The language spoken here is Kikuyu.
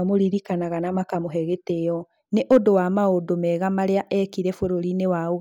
mamũririkanaga na makamũhe gĩtĩo nĩ ũndũ wa maũndũ mega marĩa eekire bũrũri-inĩ wa